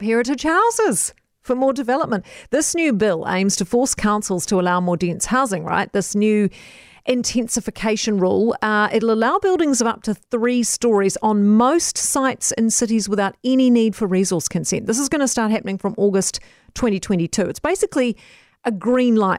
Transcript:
heritage houses for more development. This new bill aims to force councils to allow more dense housing, right? This new intensification rule. Uh, it'll allow buildings of up to three stories on most sites in cities without any need for resource consent. This is going to start happening from August 2022. It's basically a green light